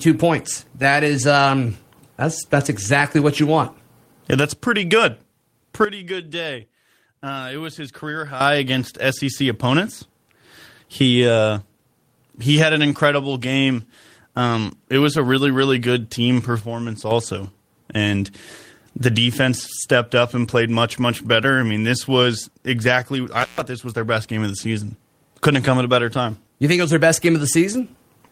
points. That is um, that's that's exactly what you want. Yeah, that's pretty good. Pretty good day. Uh, it was his career high against SEC opponents. He uh, he had an incredible game. Um, it was a really really good team performance also, and the defense stepped up and played much much better. I mean, this was exactly I this was their best game of the season. Couldn't have come at a better time. You think it was their best game of the season?